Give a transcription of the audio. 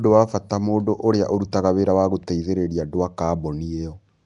ũndũ wa bata mũndũ ũrĩa ũrutaga wĩra wa gũteithĩrĩria andũ a kambuni ĩyo,